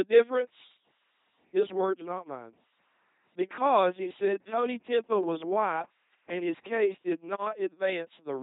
difference? His words, not mine. Because, he said, Tony Timpa was white and his case did not advance the